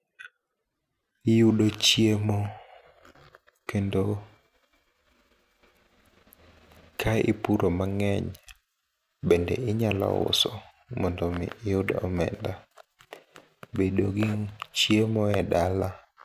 Iyudo chiemo, kendo kaipuro mang'eny bende inyalo uso mondomi iyud omenda. Bedogi chiemo e dala